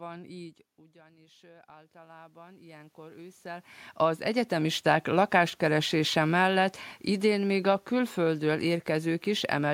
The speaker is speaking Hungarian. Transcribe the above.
van így, ugyanis általában ilyenkor ősszel az egyetemisták lakáskeresése mellett idén még a külföldről érkezők is emelik